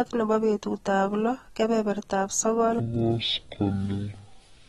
nebo betutap loo kebebertap sokol koskoliny.